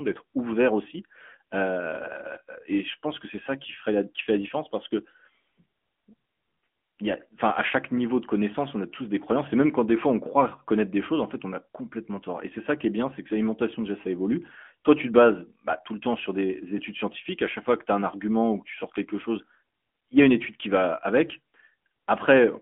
d'être ouvert aussi. Euh, et je pense que c'est ça qui ferait la, qui fait la différence parce que y a, enfin, à chaque niveau de connaissance, on a tous des croyances. Et même quand des fois on croit connaître des choses, en fait, on a complètement tort. Et c'est ça qui est bien, c'est que l'alimentation déjà ça évolue. Toi, tu te bases bah, tout le temps sur des études scientifiques. À chaque fois que tu as un argument ou que tu sortes quelque chose, il y a une étude qui va avec après,